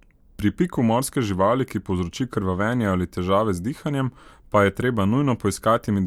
Pri piku morske živali, ki povzroči krvavenje ali težave z dihanjem, pa je treba nujno poiskati